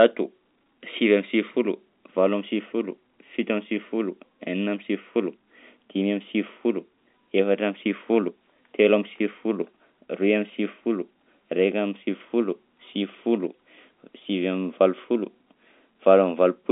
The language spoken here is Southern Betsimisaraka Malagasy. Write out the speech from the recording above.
Zato, sivy am'sivifolo, valo am'sivifolo, fito am'sivifolo, enina am'sivifolo, dimy am'sivifolo, efatra am'sivifolo, telo am'sivifolo, roy am'sivifolo, raika am'sivifolo, sivifolo, sivy am'valofolo, valo am'valopolo,